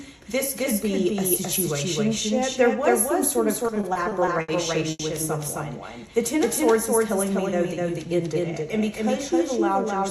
this could be a situationship. There was some sort of collaboration with someone. The Ten of Swords is telling me, though, that you've ended it. And because you've allowed